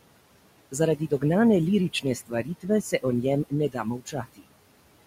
Zaradi dognane lirične stvaritve se o njem ne da molčati!